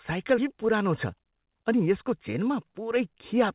cycle पुरानो छ अनि यसको चेनमा पुरै खिया